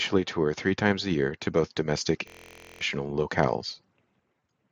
officially tour three times a year to both domestic international locales.